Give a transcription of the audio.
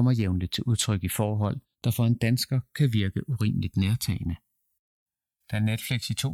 kommer jævnligt til udtryk i forhold, der for en dansker kan virke urimeligt nærtagende. Da Netflix i